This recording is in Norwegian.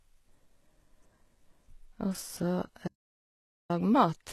Og så er lage mat.